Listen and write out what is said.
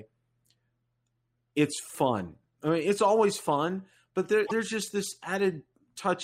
It's fun. I mean, it's always fun, but there, there's just this added touch